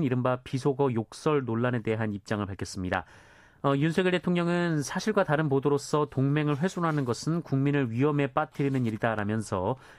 이른바 비속어 욕설 논란에 대한 입장을 밝혔습니다. 어, 윤석열 대통령은 사실과 다른 보도로서 동맹을 훼손하는 것은 국민을 위험에 빠뜨리는 일이다라면서